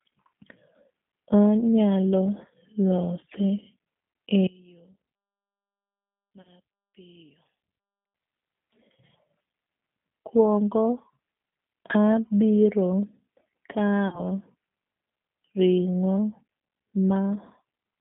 anyalo lose e yo mapiyo. Mokuongo abiro kawo ring'o ma